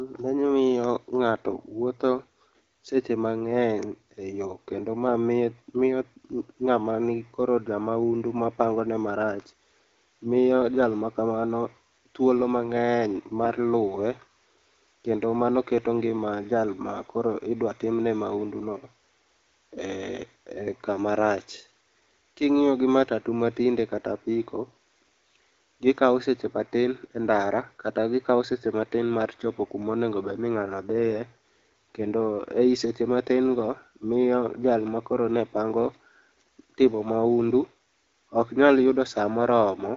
ne miyo ng'ato wuotho seche mang'eny e yoo kendo mamiye, miyo ng'ama nikoro jamaundu ma pangone marach, miyo jal makamano thuolo mang'eny mar luwe kendo mano keto ngima jalma koro idwa timne maundu no ee, kama rach. King'iyo gi matatu ma tinde kata apiko, gikao seche matin e ndara kata gikao seche matin mar chopo kuma onego obed ni ng'ano dhie kendo ei seche mathin go miyo jal makoro ne pango timo maundu ok nyal yudo saa moromo